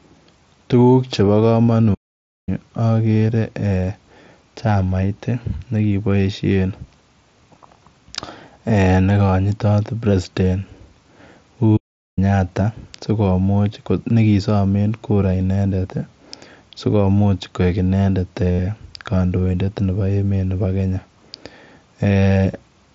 Tuguuk chebo kamanut Yuu agere eeh nekibaisheen nekanyitaat [president] uhuru Kenyatta sikomuuch nekisamaeen kura inendet sikomuuch koek inendet kandoindet nebo meet ab Kenya eeh